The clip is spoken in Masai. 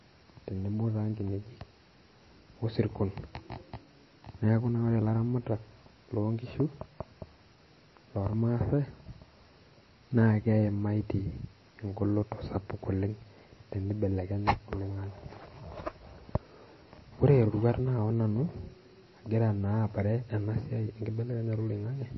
tenebo taa inkinejik osirkon. Neeku ore ilaramatak loo nkishu loo irmasae naa keimatie egoloto sapuk oleng' teneibelekenya oloing'ang'e. Ore roruat naawa nanu agira naa aparan ena siai enkibelekenyata oloing'ang'e,